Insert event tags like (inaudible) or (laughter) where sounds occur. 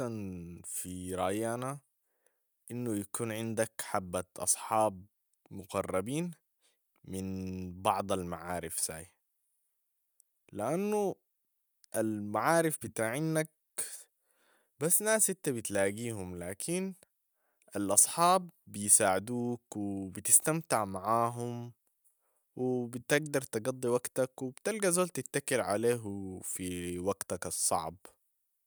(hesitation) في رايانا انو يكون عندك حبة اصحاب مقربين من (hesitation) بعض المعارف ساي، لانو المعارف بتاعينك بس ناس انت بتلاقيهم، لكن الاصحاب بيساعدوك و بتستمتع معاهم و بتقدر تقضي وقتك و بتلقى زول تتكل عليهو في وقتك الصعب